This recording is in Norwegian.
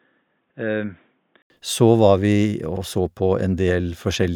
Så var vi og så på en del forskjellige